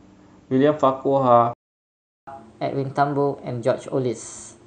William Farquhar Edwin Thumboo and George Oehlers